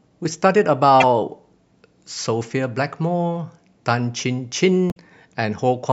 we studied about Sophia Blackmore Tan Chin Chin and Ho Kwon